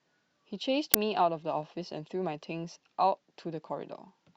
he chased me out of the office and threw my things out to the corridor